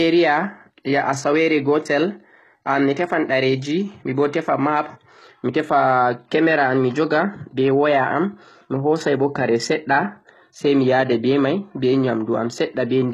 Siberiya, asaweere gootel, mi tefan ɗereji, mi bo tefa map, mi tefa camera am mi joga, be waya am mi hoosay bo kare seɗɗa, say mi ya'da be may, be nyaamndu am seɗɗa be